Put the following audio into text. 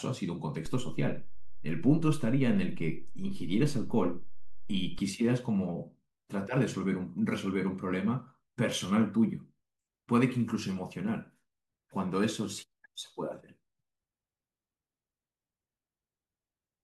ha sido un contexto social. El punto estaría en el que ingirieras alcohol y quisieras como tratar de resolver un, resolver un problema personal tuyo, puede que incluso emocional, cuando eso sí se puede hacer.